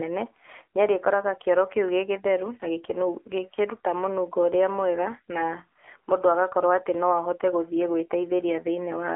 kanene, nĩ arĩkoraga kĩoro kĩu gĩgĩtheru, na gĩkĩruta mũnungo ũrĩa mwega, na mũndũ agakorwo atĩ no ahote gũthiĩ gwĩteithĩria thĩinĩ wa